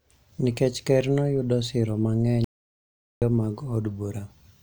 nikech Kerno yudo siro mang�eny mag od bura.